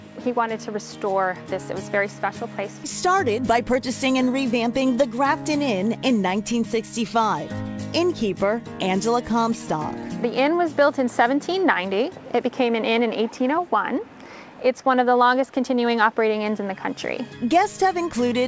he wanted to restore this. It was a very special place for started by purchasing and revamping the Grafton Inn in 1965. Innkeeper Angela Comstock. The inn was built in 1790. It became an inn in 1801. It's one of the longest continuing operating inns in the country. Guests have included